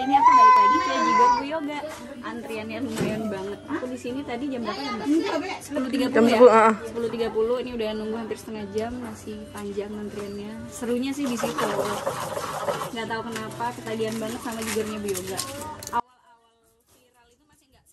ini aku balik lagi ke bu Yoga antriannya lumayan banget aku di sini tadi jam berapa ya mbak sepuluh tiga puluh ya ah. sepuluh tiga puluh ini udah nunggu hampir setengah jam masih panjang antriannya serunya sih di situ nggak tahu kenapa ketagihan banget sama bu Yoga awal-awal sih kali itu masih nggak